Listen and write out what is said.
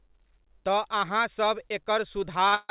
तऽ अहाँसभ एकर सुधार